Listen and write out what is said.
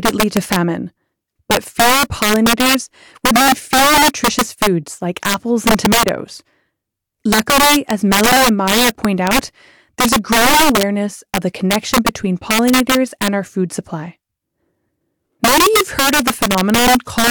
immediately to famine, but fewer pollinators would mean fewer nutritious foods like apples and tomatoes. Luckily, as Melanie and Maria point out, there's a growing awareness of the connection between pollinators and our food supply. Maybe you've heard of the phenomenon colony